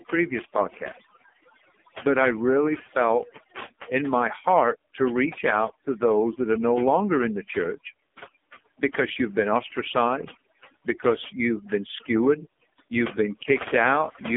previous podcast, but I really felt in my heart to reach out to those that are no longer in the church because you've been ostracized, because you've been skewered, you've been kicked out, you've